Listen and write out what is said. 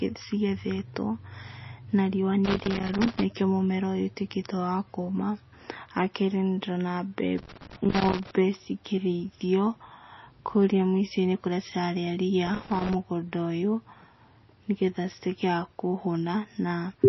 cigethetwo na riũa nĩ rĩaru, nĩkĩo mũmera ũyũ ũtuĩkĩte we kũma, wa kerĩ nĩ ndĩrona ng'ombe cikĩrĩithio kũrĩa mũico-inĩ kũrĩa cirarĩa ria wa mũgũnda ũyũ, nĩgetha cituĩke wa kũhũna na